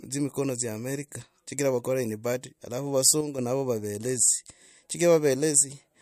dzya mikono dzya america chigira vakora in party alafu vasungu navo vavelazy. Chigira vave lazy